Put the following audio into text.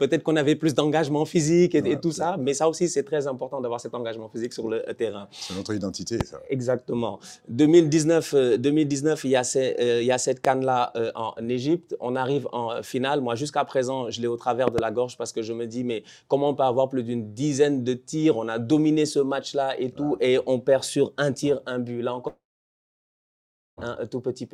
Peut-être qu'on avait plus d'engagement physique et, tout ça. Mais ça aussi, c'est très important d'avoir cet engagement physique sur le terrain. C'est notre identité, ça. Exactement. 2019, 2019 il, y a il y a cette canne-là en Égypte. On arrive en finale moi, jusqu'à présent, je l'ai au travers de la gorge parce que je me dis, mais comment on peut avoir plus d'une dizaine de tirs On a dominé ce match-là et tout, et on perd sur un tir, un but. Là encore, un, tout petit peu.